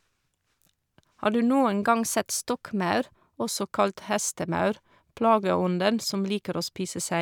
Har du noen gang sett stokkmaur, også kalt hestemaur, plageånden som liker å spise seg